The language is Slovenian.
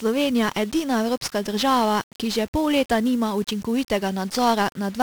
Slovenija edina evropska država, ki že pol leta nima učinkovitega nadzora nad